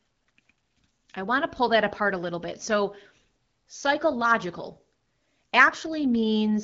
I want to pull that apart a little bit. So, psychological actually means